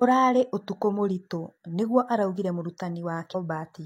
Ũrarũ ũtukũ mũritũ nĩguo araugire mũrutani wake Robert.